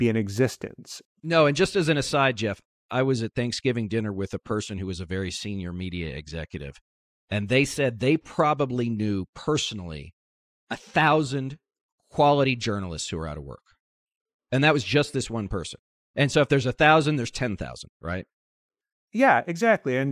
be in existence. No, and just as an aside, Jeff, I was at Thanksgiving dinner with a person who was a very senior media executive and they said they probably knew personally a thousand quality journalists who are out of work. And that was just this one person. And so if there's a thousand, there's 10,000, right? Yeah, exactly. And